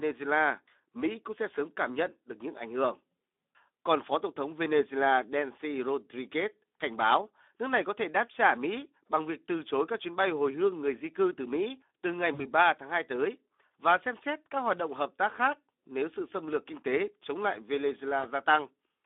Venezuela, Mỹ cũng sẽ sớm cảm nhận được những ảnh hưởng. Còn Phó Tổng thống Venezuela Nancy Rodriguez cảnh báo nước này có thể đáp trả Mỹ bằng việc từ chối các chuyến bay hồi hương người di cư từ Mỹ từ ngày 13 tháng 2 tới và xem xét các hoạt động hợp tác khác nếu sự xâm lược kinh tế chống lại Venezuela gia tăng.